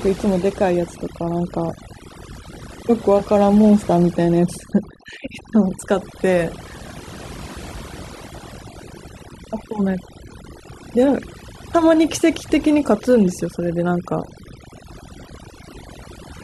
くいつもでかいやつとか、なんかよくわからんモンスターみたいなやつ いつも使って、あとね、で、なんかたまに奇跡的に勝つんですよ、それでなんか、